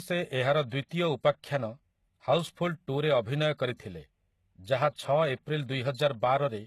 ସେ ଏହାର ଦ୍ୱିତୀୟ ଉପାଖ୍ୟାନ 'ହାଉସ୍‌ଫୁଲ୍ ଟୁ'ରେ ଅଭିନୟ କରିଥିଲେ, ଯାହା ଛଅ ଏପ୍ରିଲ ଦୁଇହଜାରବାରରେ